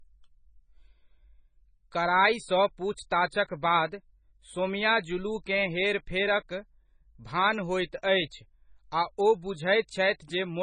कड़ाइसँ पूछताछक बाद, सोमयाजुलूकेँ हेरफेरक भान होयत अछि आ ओ बुझैत छथि जे